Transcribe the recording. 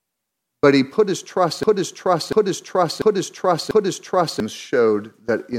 But he put his trust showed that